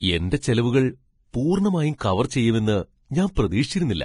എന്റെ ചെലവുകൾ പൂർണ്ണമായും കവർ ചെയ്യുമെന്ന് ഞാൻ പ്രതീക്ഷിച്ചിരുന്നില്ല.